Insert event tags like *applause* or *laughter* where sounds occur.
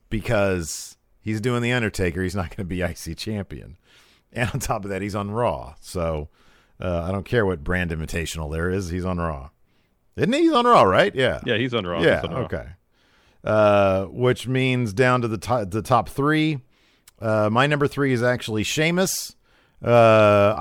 because he's doing the Undertaker. He's not going to be *laughs* IC champion. And on top of that, he's on Raw. So uh, I don't care what brand invitational there is. He's on Raw. Isn't he? He's on Raw, right? Yeah. Yeah, he's on Raw. Yeah. On Raw. Okay. Uh, which means down to the, to- the top three. Uh, my number three is actually Sheamus. Uh,